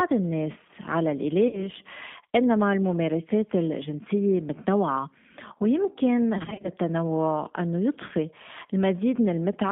الناس على العلاج إنما الممارسات الجنسية متنوعة ويمكن هذا التنوع أنه يضفي المزيد من المتعة